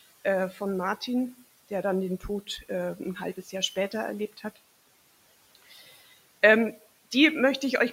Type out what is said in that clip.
äh, von Martin, der dann den Tod äh, ein halbes Jahr später erlebt hat. Ähm, die möchte ich euch